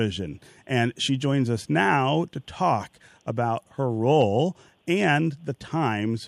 Television. And she joins us now to talk about her role and the times